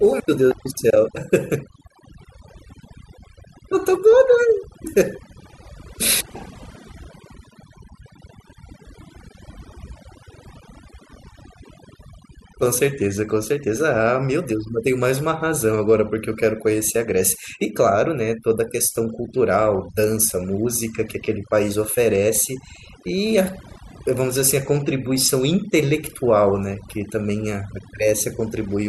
Oh, meu Deus do céu. Eu tô Com certeza, com certeza. Ah, meu Deus, mas tenho mais uma razão agora porque eu quero conhecer a Grécia. E claro, né, toda a questão cultural, dança, música que aquele país oferece e a, vamos dizer assim, a contribuição intelectual, né, que também a, a Grécia contribuiu